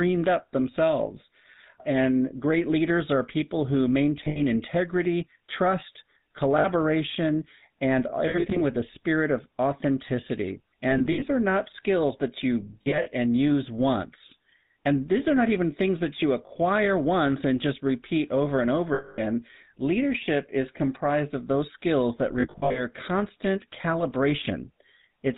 dreamed up themselves. And great leaders are people who maintain integrity, trust, collaboration, and everything with a spirit of authenticity. And these are not skills that you get and use once. And these are not even things that you acquire once and just repeat over and over again. Leadership is comprised of those skills that require constant calibration it's